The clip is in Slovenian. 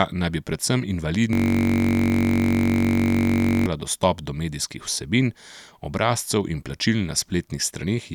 naj bi predvsem invalidnim dostop do medijskih vsebin, obrazcev in plačil na spletnih straneh